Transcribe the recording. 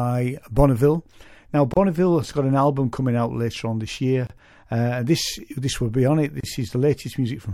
by Bonneville. Now, Bonneville has got an album coming out later on this year. Uh, this this will be on it. This is the latest music from